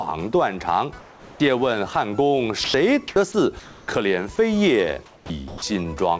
枉断肠。借问汉宫谁得似？可怜飞燕倚新妆。